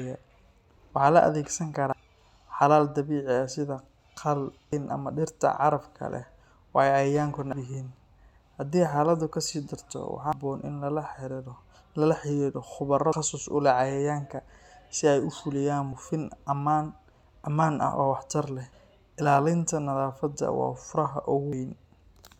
waxa laadegsan karaa, xalal dabici ah sidha qaal liin ama diirta carafta leh, oo ay cayayanka nacebyixin, xadhi xaladu kasidarto waxa xaboon in lalaxariro qubara taqasus uleh cayayanka, si ay usfuliyan bufin daman eh oo waxtar leh, ilalinta nadafada wa furaha oguweyn.